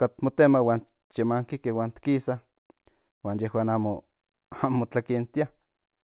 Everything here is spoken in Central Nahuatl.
ti motema huan ti yemankike huan ti kisa huan in yehuan amo mo tlakentia